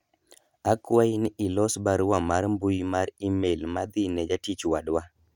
akwayi ni ilos barua mar mbui mar email madhi ne jatich wadwa